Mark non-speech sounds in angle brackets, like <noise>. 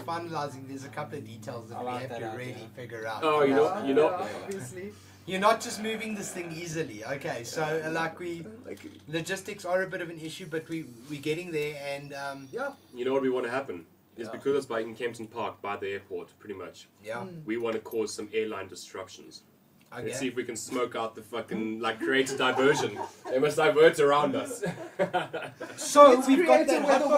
finalizing. There's a couple of details that we have that to really figure out. Oh, you know, you know, obviously. You're not just moving this thing easily. Okay, so like we logistics are a bit of an issue, but we we're getting there, and um, yeah. You know what we want to happen is yeah. because it's by in Kempton Park by the airport, pretty much. Yeah. Mm. We want to cause some airline disruptions. Let's see if we can smoke out the fucking like create a diversion. they must divert around us. <laughs> so Let's we've got that weather